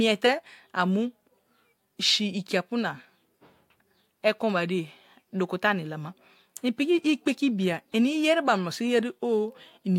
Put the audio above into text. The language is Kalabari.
miete amy si iria apu na ekwen wate duan te lani ilama. In putki i prekibia uni yeri ba munoso ayers o̱